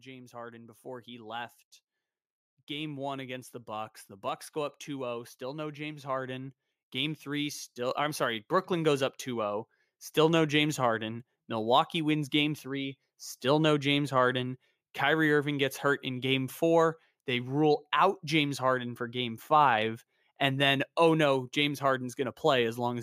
James Harden before he left game 1 against the Bucks. The Bucks go up 2-0, still no James Harden. Game 3 still I'm sorry, Brooklyn goes up 2-0, still no James Harden. Milwaukee wins game 3, still no James Harden. Kyrie Irving gets hurt in game four. They rule out James Harden for game five. And then, oh no, James Harden's going to play as long as